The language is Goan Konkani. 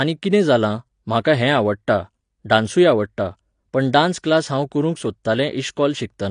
आनी कितें जालां, म्हाका हें आवडटा, डान्सूय आवडटा, पण डान्स क्लास हांव करूंक सोदतालें इश्कॉल शिकताना.